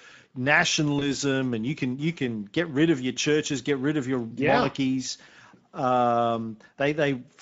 nationalism, and you can you can get rid of your churches, get rid of your yeah. monarchies. Um, they they